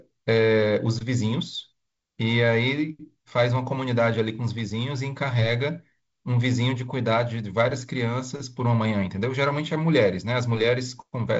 eh, os vizinhos e aí faz uma comunidade ali com os vizinhos e encarrega um vizinho de cuidar de várias crianças por uma manhã, entendeu? Geralmente é mulheres, né? As mulheres conversam